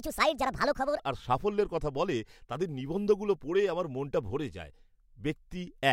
কিছু সাইট যারা ভালো খবর আর সাফল্যের কথা বলে, তাদের নিবন্ধগুলো পড়ে আমার মনটা ভরে যায়। ব্যক্তি